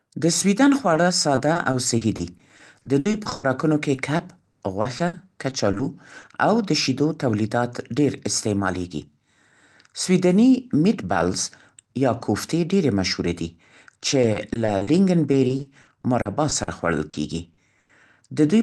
د سویدن خواړه ساده او صحي دي. د دوی په خوراکونو کې کب، غوښه، کچالو او د شیدو تولیدات ډېر استعمالېږي. «سویدني میټبالز» یا کوفتې ډېرې مشهوره دي، چې له «لینګن بيري» مربا سره خوړل کېږي. د دوی